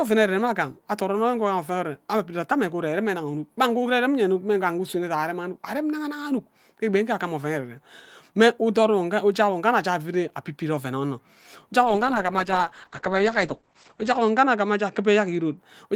oven ererem agam and ort onno nwo ugam oven erem ado ate ame ure irem mme nnang unnuk gban nge ure irem andu mme gba nge usuno annuk arem nanga anang annuk ke egbi nje agam oven ererem mme udort wo nge ujak wo nge abhe ajaga abibire oven onno ujak nwo nge abhe agima a jagha agimba eyark eduk ujak wo nge abhe akima akiba eyam irod